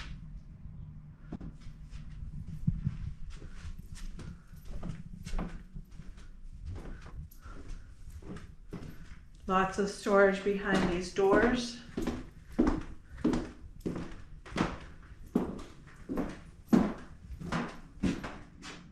Lots of storage behind these doors.